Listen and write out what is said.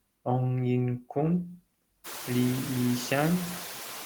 Ong Ye Kung Lee Yi Shyan